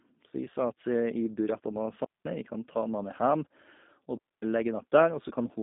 Så jeg sa at jeg bor rett attmed Samfundet, jeg kan ta den med meg heim og legge den att der, og så kan